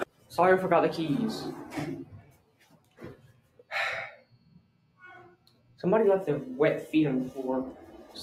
Sorry, I forgot the keys. Somebody left their wet feet on the floor. It's,